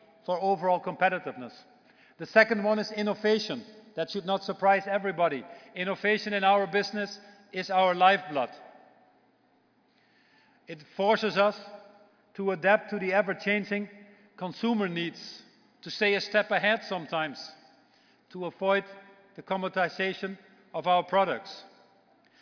for overall competitiveness. The second one is innovation. That should not surprise everybody. Innovation in our business is our lifeblood. It forces us to adapt to the ever changing consumer needs, to stay a step ahead sometimes to avoid the commoditization of our products.